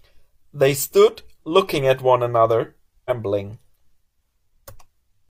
They stood looking at one another, trembling.